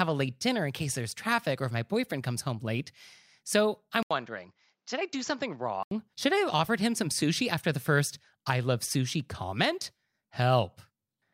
a late dinner in case there's traffic or if my boyfriend comes home late. So I'm wondering did I do something wrong? Should I have offered him some sushi after the first I love sushi comment? Help.